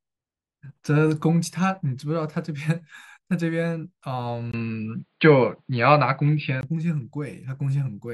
这公积他，你知不知道他这边，他这边，嗯，就你要拿工签，工签很贵，他工签很